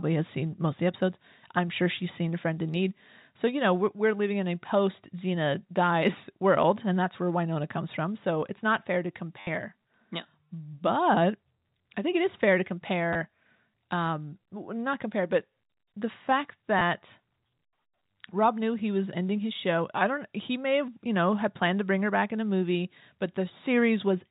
has seen most of the episodes. I'm sure she's seen a friend in need. So, you know, we're, we're living in a post Xena dies world, and that's where Wynonna comes from. So it's not fair to compare. Yeah, But I think it is fair to compare, um, not compare, but the fact that Rob knew he was ending his show. I don't, he may have, you know, had planned to bring her back in a movie, but the series was